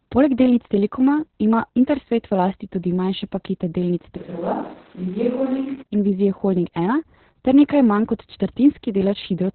Poleg delnic Telekoma ima Intersvet v lasti tudi manjše pakete delnic Petrola, Vizije Holding in Vizije Holding Ena ter nekaj manj kot četrtinski delež